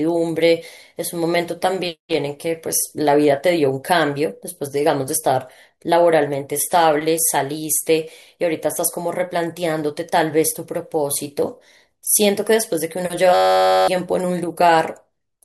incertidumbre, es un momento también en que pues la vida te dio un cambio después, digamos, de estar laboralmente estable, saliste y ahorita estás como replanteándote tal vez tu propósito siento que después de que uno lleva tiempo en un lugar,